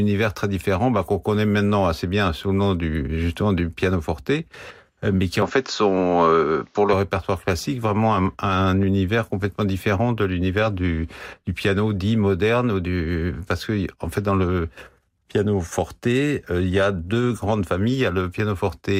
univers très différent, bah, qu'on connaît maintenant assez bien sous le nom du justement du piano forte. Euh, mais qui en fait sont, euh, pour le répertoire classique, vraiment un, un univers complètement différent de l'univers du, du piano dit moderne ou du parce que en fait dans le piano forte, euh, il y a deux grandes familles. Il y a le piano forte